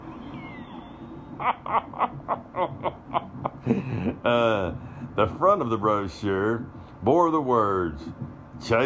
uh, the front of the brochure bore the words